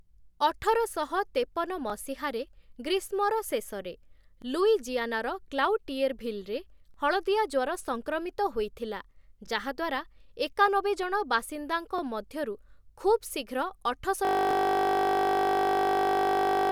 ଅଠରଶହ ତେପନ ମସିହାରେ ଗ୍ରୀଷ୍ମର ଶେଷରେ, ଲୁଇଜିଆନାର କ୍ଲାଉଟିଏର୍ଭିଲ୍‌ରେ ହଳଦିଆ ଜ୍ୱର ସଂକ୍ରମିତ ହୋଇଥିଲା, ଯାହାଦ୍ଵାରା ଏକାନବେ ଜଣ ବାସିନ୍ଦାଙ୍କ ମଧ୍ୟରୁ ଖୁବଶୀଘ୍ର ଅଠଷଠି